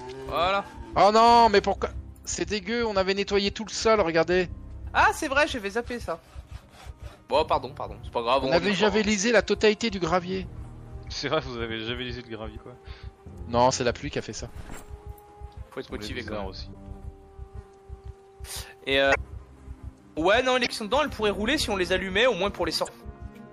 Voilà. Oh non, mais pourquoi c'est dégueu, on avait nettoyé tout le sol, regardez. Ah, c'est vrai, je vais zappé ça. Bon, oh, pardon, pardon, c'est pas grave. On, avait jamais lisé la totalité du gravier. C'est vrai, vous avez lisé le gravier, quoi. Non, c'est la pluie qui a fait ça. Faut être motivé, quand aussi. Et Ouais, non, les qui sont dedans, elles pourraient rouler si on les allumait, au moins pour les sortir,